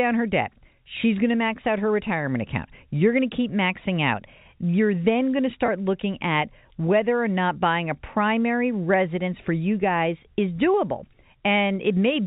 down her debt. She's going to max out her retirement account. You're going to keep maxing out. You're then going to start looking at whether or not buying a primary residence for you guys is doable. And it may